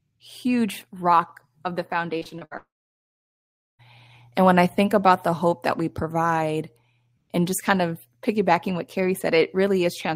huge rock of the foundation of our And when I think about the hope that we provide and just kind of piggybacking what Carrie said, it really is